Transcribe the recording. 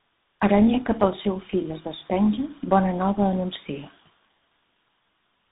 Aranya que pel seu fil es despenja, bona nova anuncia.